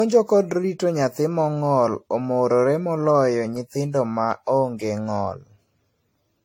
puonjo kod rito nyathi mong'ol omorore moloyo nyithindo ma onge ng'ol.